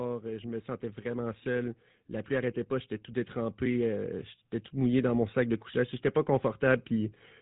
euh, je me sentais vraiment seul. La pluie arrêtait pas, j'étais tout détrempé, euh, j'étais tout mouillé dans mon sac de couchage, j'étais pas confortable puis